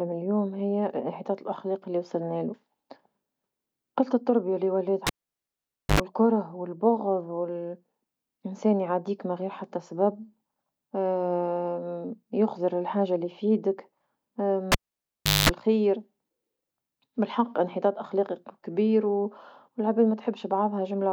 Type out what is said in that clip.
اليوم هيا إنحطاط الأخلاق اللي وصلنالو، قلة التربية اللي ولات والكره والبغض ول- إنسان يعاديك من غير حتى سبب، يخزر الحاجة اللي في يدك. الخير بالحق انحطاط أخلاقي كبير والعباد ما تحبش بعضها جملة